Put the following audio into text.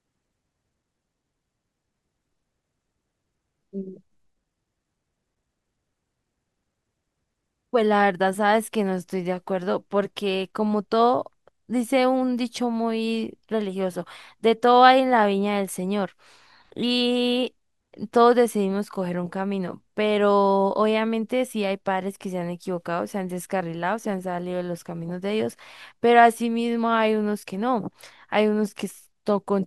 Pues la verdad, sabes que no estoy de acuerdo porque como todo, dice un dicho muy religioso, de todo hay en la viña del Señor y todos decidimos coger un camino, pero obviamente sí hay padres que se han equivocado, se han descarrilado, se han salido de los caminos de ellos, pero asimismo hay unos que no, hay unos que s- to-